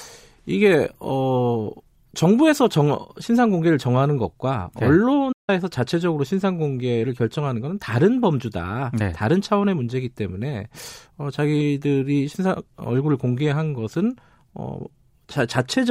이게 어 정부에서 정, 신상 공개를 정하는 것과 네. 언론사에서 자체적으로 신상 공개를 결정하는 것은 다른 범주다, 네. 다른 차원의 문제이기 때문에 어, 자기들이 신상 얼굴을 공개한 것은 어, 자, 자체적인